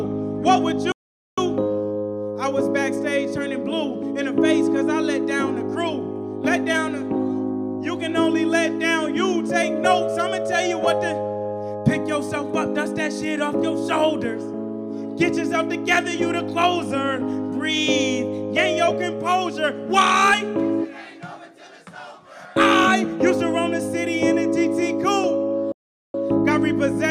What would you? I was backstage turning blue in the face because I let down the crew. Let down the. You can only let down you. Take notes. I'ma tell you what to. Pick yourself up. Dust that shit off your shoulders. Get yourself together. You the closer. Breathe. Gain your composure. Why? repossessed,